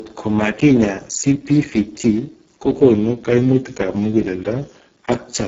Kotko makinyaay CPVT kokoonu kaimutikap muguleldo ak